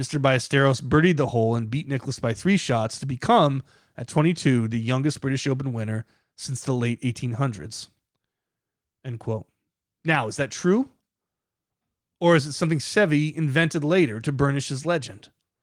Mr. Ballesteros birdied the hole and beat Nicklaus by three shots to become, at 22, the youngest British Open winner since the late 1800s. End quote. Now, is that true? Or is it something Seve invented later to burnish his legend?